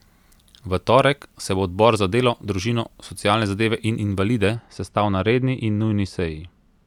V torek se bo odbor za delo, družino, socialne zadeve in invalide sestal na redni in nujni seji.